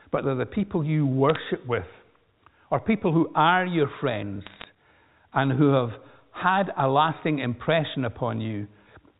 but they're the people you worship with, or people who are your friends and who have had a lasting impression upon you.